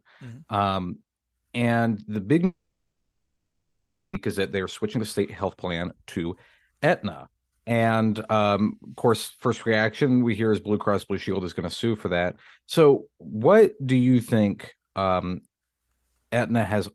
Mm-hmm. Um, and the big week is that they are switching the state health plan to Aetna. And um, of course, first reaction we hear is Blue Cross Blue Shield is going to sue for that. So, what do you think um, Aetna has